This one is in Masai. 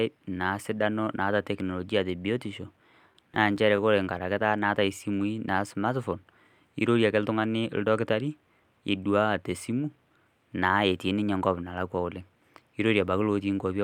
naa sidano naata teknologia tee biotisho naa ore nchere ngaraki naa eetae isimui ijoki ake oltung'ani oldakitari iduaa teesimu naa etii ninye eenkop nalakua oleng' neiroie illooti inkwapi